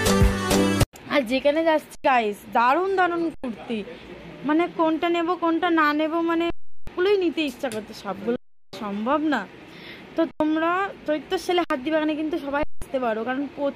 আর যেখানে যাচ্ছি গাইস দারুণ দারুণ কুর্তি মানে কোনটা নেব কোনটা না নেব মানে সবগুলোই নিতে ইচ্ছা করতো সবগুলো সম্ভব না তো তোমরা চৈত্র সেলে হাত এখানে কিন্তু সবাই আসতে পারো কারণ